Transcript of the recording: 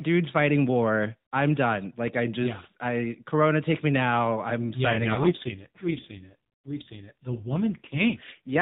dudes fighting war, I'm done. Like, I just, yeah. I Corona, take me now. I'm yeah, signing no, off. We've seen it. We've seen it. We've seen it. The Woman King. Yeah.